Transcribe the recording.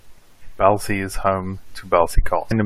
Belsay is home to Belsay Castle, fine